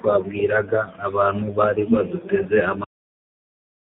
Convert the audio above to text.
twabwiraga abantu bari baduteze amatwi